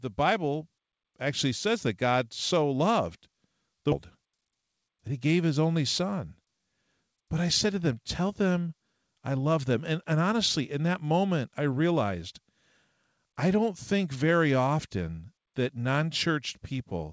the Bible actually says that God so loved the world that he gave his only son. But I said to them, Tell them I love them. And, and honestly, in that moment, I realized I don't think very often that non churched people